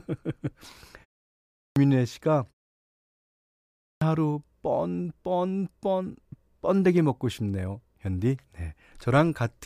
김윤혜 씨가 하루 뻔뻔뻔 뻔되게 먹고 싶네요. 현디. 네. 저랑 같은